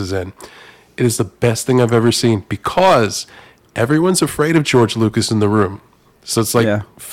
is in. It is the best thing I've ever seen because everyone's afraid of George Lucas in the room. So it's like yeah.